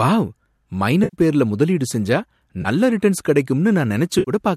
Wow! Minor பேருல முதலீடு செஞ்சா, நல்ல ரிட்டர்ன்ஸ் கிடைக்கும்னு நான் நனைச்சு கூட